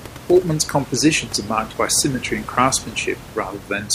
Hauptmann's compositions are marked by symmetry and craftsmanship rather than